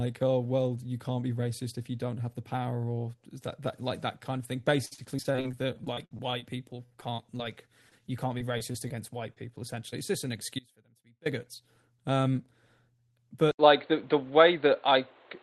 like oh well you can't be racist if you don't have the power or that that like that kind of thing basically saying that like white people can't like you can't be racist against white people essentially it's just an excuse bigots um, but like the the way that I the only